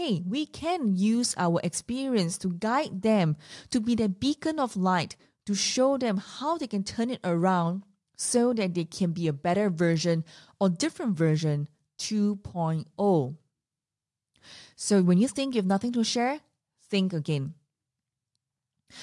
hey, we can use our experience to guide them, to be their beacon of light, to show them how they can turn it around so that they can be a better version or different version 2.0. So when you think you have nothing to share, think again.